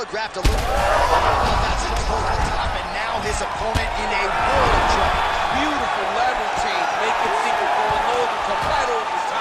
telegraphed a little. Oh, that's a total top, and now his opponent in a world of trouble. Beautiful lateral change, making secret going low and come right over the top